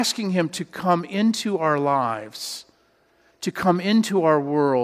asking Him to come into our lives, to come into our world,